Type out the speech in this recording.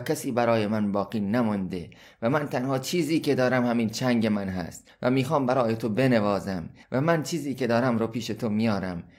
کسی برای من باقی نمانده و من تنها چیزی که دارم همین چنگ من هست و میخوام برای تو بنوازم و من چیزی که دارم رو پیش تو میارم